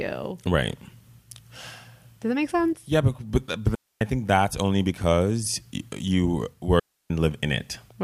you. Right. Does that make sense? Yeah, but, but, but I think that's only because y- you work and live in it.